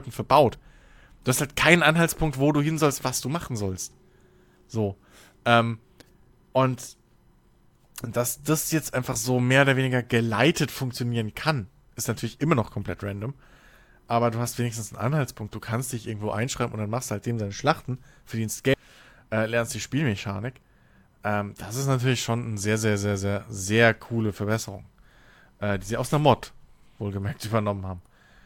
verbaut. Du hast halt keinen Anhaltspunkt, wo du hin sollst, was du machen sollst. So. Ähm, und dass das jetzt einfach so mehr oder weniger geleitet funktionieren kann, ist natürlich immer noch komplett random. Aber du hast wenigstens einen Anhaltspunkt. Du kannst dich irgendwo einschreiben und dann machst du halt dem seine Schlachten, verdienst Geld, äh, lernst die Spielmechanik. Ähm, das ist natürlich schon eine sehr, sehr, sehr, sehr, sehr coole Verbesserung, äh, die sie aus einer Mod wohlgemerkt übernommen haben.